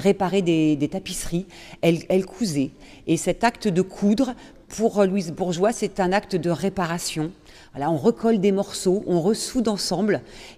réparait des, tapisseries, elle cousait. Et cet acte de coudre pour euh, Louise Bourgeois, c'est un acte de réparation. Voilà, on recolle des morceaux, on ressoude ensemble